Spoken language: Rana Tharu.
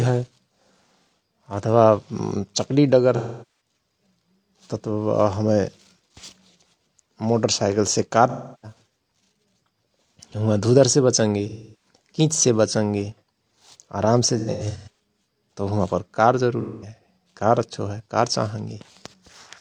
हय अथवा चकली डगर तौत व हमय मोटरसाईकलसे कार हुआं धुधरसे बचंगे, किचसे बचंगे आरामसे जएहयं तओ हुआं कार जरुरी कार अच्छो हय कार चाहंगे ।